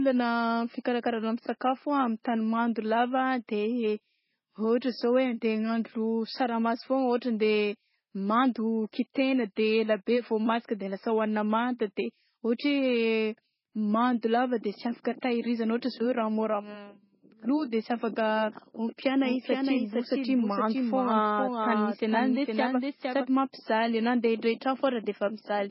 Olana amin'ny fikarakarana amin'ny sakafo amin'ny tany mando lava de ôhatra zao hoe andeha agnandro saramaso foagna ôhatra de mando kitegna de ela be vao masaka de lasa hohagnina manta de ôhatra hoe mando lava de sy afaka tahirizina ôhatra zao raha môra lo de sy afaka ompiagna izy satria lo satria mando foagna tany misy agnazy de sy afaka sady mampijaly na andeha andrehitr'afo ary de efa mijaly.